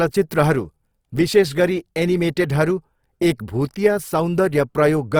चलचित्रहरू, विशेष गरी एनिमेटेडहरू, एक भुतिया सौन्दर्य प्रयोग